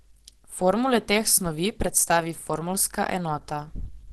Formule teh snovi predstavi formulska enota.